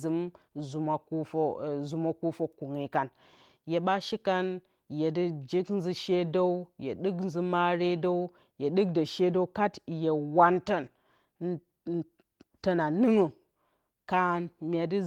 zumǝ kufa zumǝ kufa kunge kan hyeɓa shikan hye sɨ jik nzǝ shedǝw hye ɗik nzǝ maredǝw hye ɗik dǝ sheedǝw kat hye wantǝn tɨna nɨngǝ kan myedɨ